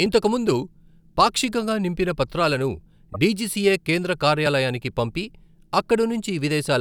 ఇంతకు ముందు పాక్షికంగా నింపిన పత్రాలను డీజీసీఏ కేంద్ర కార్యాలయానికి పంపి అక్కడి నుంచి విదేశాలకు